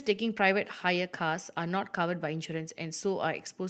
taking private hire cars are not covered by insurance and so are expose